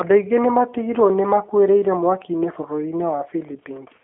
Andũ aingĩ nĩ metigĩirũo nĩ makũĩrĩire mwaki-inĩ bũrũri-inĩ wa Philippines.